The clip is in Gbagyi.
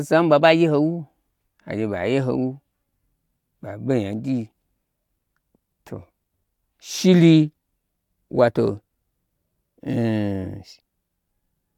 azan ɓaɓa ye ho wu hagye ɓa yehowu ɓaɓe n nya gyii to shiei wato